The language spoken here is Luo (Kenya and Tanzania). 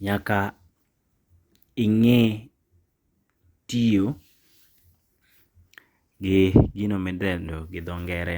nyaka ig'e tiyo gi gino midendo gidho ng'ere